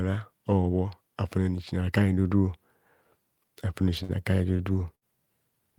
rana hobho avunene isin aka idudu afunene isin aka idudu